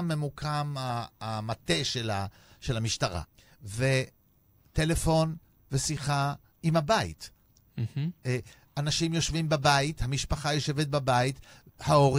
ממוקם המטה של, ה, של המשטרה. וטלפון ושיחה עם הבית. אה, אנשים יושבים בבית, המשפחה יושבת בבית, ההורים,